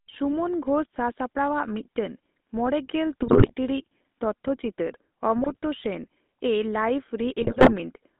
ᱥᱩᱢᱚᱱ ᱜᱷᱳᱥ ᱥᱟᱥᱟᱯᱲᱟᱣᱟᱜ ᱢᱤᱫᱴᱮᱱ ᱢᱚᱲᱮᱜᱮᱞ ᱛᱩᱨᱩᱭ ᱴᱤᱲᱤᱡ ᱛᱚᱛᱛᱷᱚᱪᱤᱛᱟᱹᱨ ᱼ 'ᱚᱢᱚᱨᱛᱚ ᱥᱮᱱ ᱺ ᱮ ᱞᱟᱭᱯᱷ ᱨᱤᱼᱮᱠᱥᱟᱢᱤᱱᱰ',